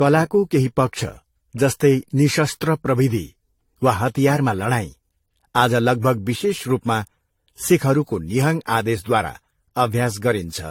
कलाको केही पक्ष, जस्तै निशस्त्र प्रविधि वा हतियारमा लडाइँ, आज लगभग विशेष रूपमा सिखहरूको निहङ आदेशद्वारा अभ्यास गरिन्छ।